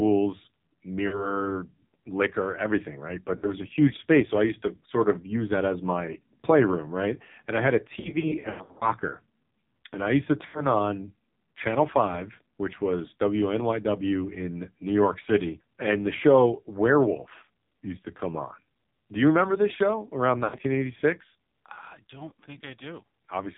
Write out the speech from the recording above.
stools, mirror, liquor, everything, right? But was a huge space. So I used to sort of use that as my playroom, right? And I had a TV and a rocker. And I used to turn on Channel 5, which was WNYW in New York City, and the show Werewolf used to come on. Do you remember this show around 1986? I don't think I do obviously